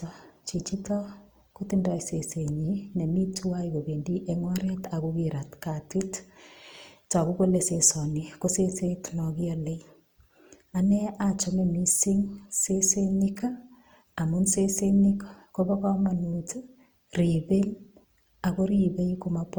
ne tindoi sesenyi nemi tuwai kobendi eng oret agokirat katit. Tagu kole sesoni ko seset no kiale. Ane achome mising sesenik amu sesenik koba kamanut ago ribei komabwa